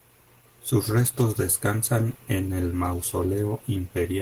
Sus restos descansan en el mausoleo imperial